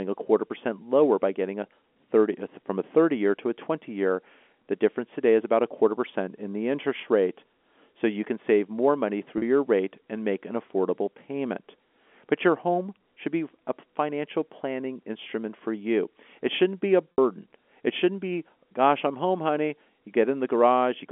a quarter percent lower by getting a 30 from a 30 year to a 20 year. The difference today is about a quarter percent in the interest rate. So you can save more money through your rate and make an affordable payment. But your home should be a financial planning instrument for you. It shouldn't be a burden. It shouldn't be, gosh, I'm home, honey. You get in the garage, you